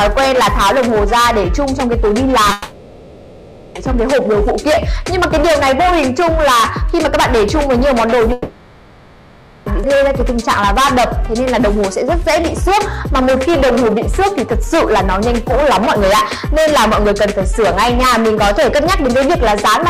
quen là tháo đồng hồ ra để chung trong cái túi đi làm trong cái hộp đồ phụ kiện nhưng mà cái điều này vô hình chung là khi mà các bạn để chung với nhiều món đồ như bị gây ra cái tình trạng là va đập thế nên là đồng hồ sẽ rất dễ bị xước mà một khi đồng hồ bị xước thì thật sự là nó nhanh cũ lắm mọi người ạ nên là mọi người cần phải sửa ngay nha mình có thể cân nhắc đến cái việc là dán màn